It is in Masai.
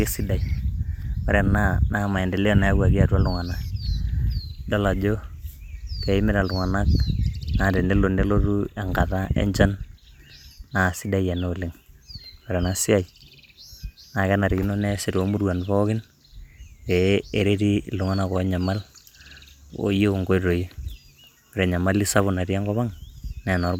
esidai, ore ena naa maendeleo nayauwaki atua iltung'anak, idol ajo keimita iltunanak naa tenelo nelotu enkata enchan naa sidai ena oleng'. Ore ena siai naake enarikino neasi to muruan pookin pee ereti iltung'anak onyamal oyeu nkoitoi, ore enyamali sapuk natii enkop ang' naa